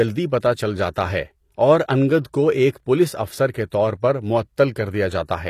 جلدی پتہ چل جاتا ہے، اور انگد کو ایک پولیس افسر کے طور پر معطل کر دیا جاتا ہے۔